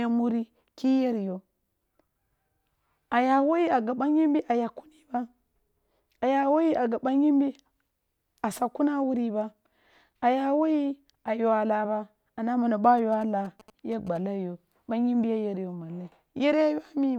ya murri kki yer yo a ya wo yi a gab ba yimbi a yakh kuni ba aya wo yi a gab ba yimbi a sakh kun a wuri ba, a ya wo yi a yaa la aba, a na mam ba yoa laa ya gballa yo, ba yimbi yay er ya malen, yere ya yoa mi